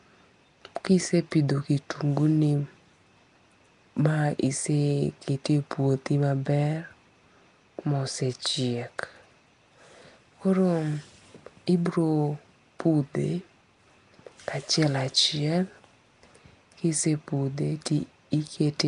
Kisepidho kitungu ni ma ise kete e puothi maber mosechiek. Koro ibiro pudhe kachiel achiel. Kise pudhe ti ikete